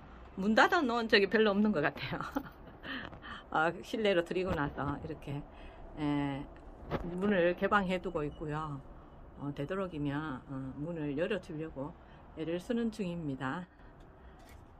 문 닫아 놓은 적이 별로 없는 것 같아요 아, 실내로 들이고 나서 이렇게 에, 문을 개방해 두고 있고요 어, 되도록이면 어, 문을 열어 주려고 애를 쓰는 중입니다